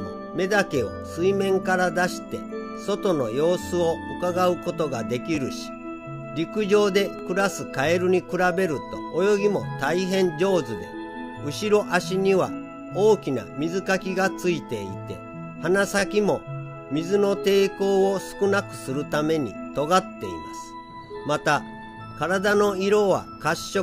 も目だけを水面から出して外の様子を伺うことができるし陸上で暮らすカエルに比べると泳ぎも大変上手で後ろ足には大きな水かきがついていて鼻先も水の抵抗を少なくするために尖っていますまた体の色は褐